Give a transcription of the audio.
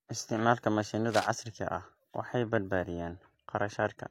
Isticmaalka mashiinnada casriga ah waxay badbaadiyaan kharashaadka.